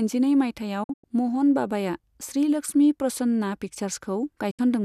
दाइनजिनै मायथायाव म'हन बाबाया श्री लक्ष्मी प्रसन्ना पिक्चार्सखौ गायसनदोंमोन।